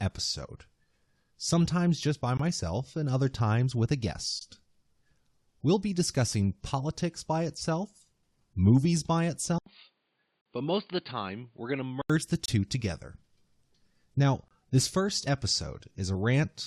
episode, sometimes just by myself and other times with a guest. We'll be discussing politics by itself, movies by itself, but most of the time, we're going to merge the two together. Now, this first episode is a rant